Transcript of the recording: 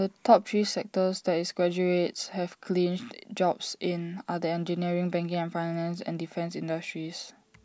the top three sectors that its graduates have clinched jobs in are the engineering banking and finance and defence industries